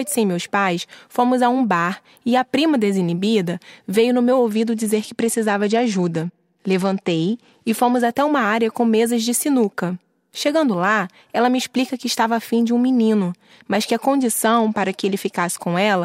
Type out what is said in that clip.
sem meus pais, fomos a um bar e a prima desinibida veio no meu ouvido dizer que precisava de ajuda. Levantei e fomos até uma área com mesas de sinuca. Chegando lá, ela me explica que estava afim de um menino, mas que a condição para que ele ficasse com ela